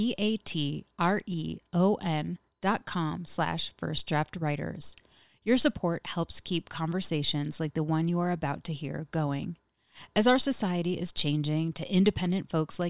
P-A-T-R-E-O-N dot com slash firstdraftwriters. Your support helps keep conversations like the one you are about to hear going. As our society is changing to independent folks like